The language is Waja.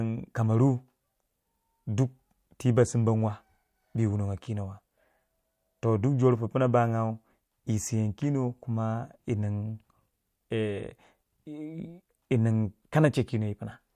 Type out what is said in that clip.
cameroon duk ti ba simba nwa bi yi wunongo kinon wa toh duk jor pu pina bangau yi siyan kino kuma yi nin kanacha kinon yi pima,